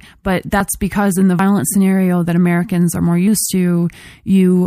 But that's because in the violent scenario that Americans are more used to, you